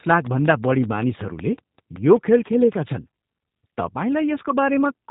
लाखभन्दा बढी मानिसहरूले यो खेल खेलेका छन्। तपाईँलाई यसको बारेमा